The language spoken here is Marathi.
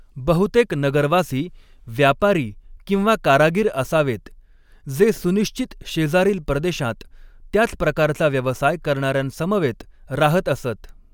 बहुतेक नगरवासी व्यापारी किंवा कारागीर असावेत, जे सुनिश्चित शेजारील प्रदेशांत त्याच प्रकारचा व्यवसाय करणाऱ्यांसमवेत राहत असत.